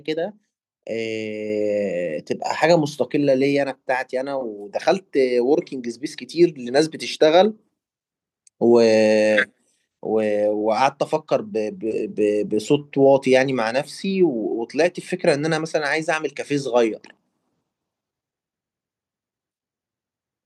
كده إيه تبقى حاجه مستقله ليا انا بتاعتي انا ودخلت وركينج سبيس كتير لناس بتشتغل و... و... وقعدت افكر ب... ب... ب... بصوت واطي يعني مع نفسي و... وطلعت الفكره ان انا مثلا عايز اعمل كافيه صغير